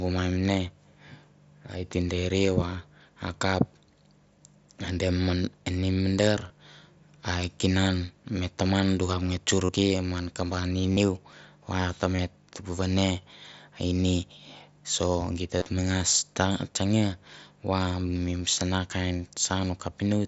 mai mane a it te deria va akap a de mi ni mi mandar, a e kinan ma e taman do kap nge tsorke men kamba ni niu va teme vene ini so gito te ngas tsenge va mi sana kain saun kapinots,